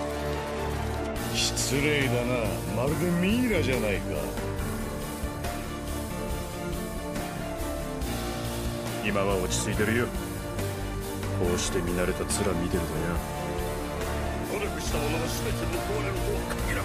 失礼だなまるでミイラじゃないか今は落ち着いてるよこうして見慣れた面見てるとよ努力した者が全て報われるとは限ら